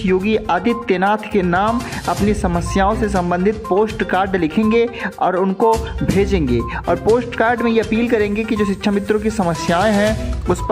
योगी आदित्यनाथ के नाम अपनी समस्याओं से संबंधित पोस्ट कार्ड लिखेंगे और उनको भेज भेजेंगे और पोस्ट कार्ड में ये अपील करेंगे कि जो शिक्षा मित्रों की समस्याएं हैं उस